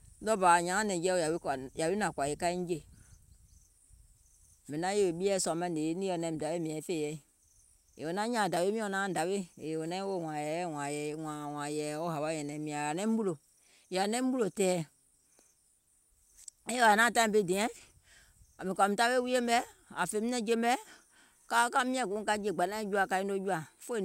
ɗɔɔ bȧ ȧŋ nyȧauŋ wèè nɛ̀ŋjeɛ̀ yawi nȧŋ kɔ̀ȧ eiŋ jè, mìŋ yèwè ɓieɛ̀ maŋ hnè yèè wo nìeɔ̀ naim dawè mìȧŋ e fèyɛi, yèè wò naŋ nyȧȧŋ dȧwi miɔ̀ŋ nauŋ dawè, yèè wò naŋ woò wȧȧŋ ɛ̀ɛ, yɛ̀ì hȧwa nyɛnɛŋ, e yìwìȧ naȧŋ taìŋ bi diɛŋ, mìŋ kɔ̀ȧ mìŋ tawe wuiyè mɛ̀ ȧŋ fèìm nɛ̀ŋje mɛ̀, kaa ka kaiŋ jè gbȧnaȧŋ joȧ kaiŋ noo jòȧ, fòì